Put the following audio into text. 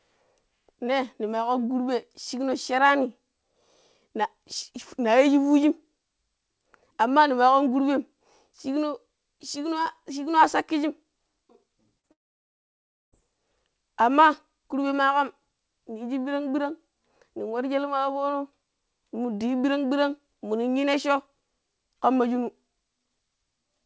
Ne, ne maa ƙa kurɓe shino̱ sheraani na na yiiji fuujim amma ne maa ƙan kurɓen shikno shikno a sakijim amma kurɓe maa ƙam, ni yiiji ɓirang-ɓirang ne waro̱ shele ma aboono̱ minun ndi yu ɓirang-ɓirang minun yu necco̱ ƙamma shinu.